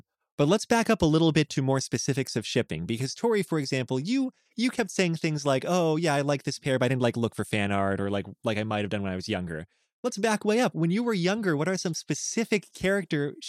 but let's back up a little bit to more specifics of shipping because Tori, for example, you you kept saying things like, "Oh yeah, I like this pair, but I didn't like look for fan art or like like I might have done when I was younger." Let's back way up. When you were younger, what are some specific character